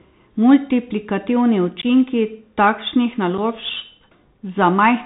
Multiplikativni učinki takšnih naložb za majhna